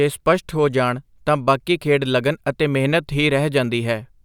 ਸਪਸ਼ਟ ਹੋ ਜਾਣ ਤਾਂ ਬਾਕੀ ਖੇਡ ਲਗਨ ਅਤੇ ਮਿਹਨਤ ਹੀ ਰਹਿ ਜਾਂਦੀ ਹੈ.